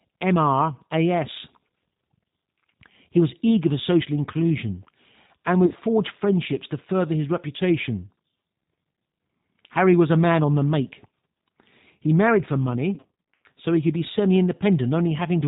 M.R.A.S. He was eager for social inclusion and would forge friendships to further his reputation. Harry was a man on the make. He married for money, so he could be semi independent, only having to